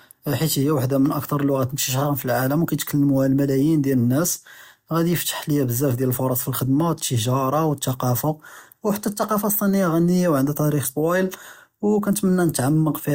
חית היא וחדה מן אכת׳ר אללוג׳את אינתישאראן פי אלעאלם וכיתכּלמוהא אלמליאין דיאל אלנאס, ראדי יפתח ליא בזאף דיאל אלפרץ פי אלח׳דמא, אלתיג׳ארה ואלת׳קאפה, וחתה אלת׳קאפה אלסיניה ע׳ניה וענדהא תאריח׳ טויל, ווכּ נתמנא נתעמק פיהא